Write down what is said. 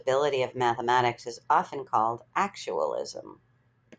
of mathematics is often called actualism.